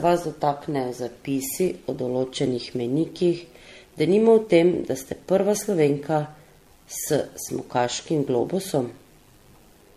vas dotaknejo zapisi o določenih mejnikih, denimo o tem, da ste prva Slovenka s smukaškim globusom?